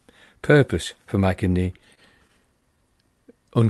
purpose for making the